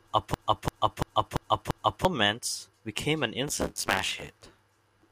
Upon "Elle'ments" became an instant smash hit.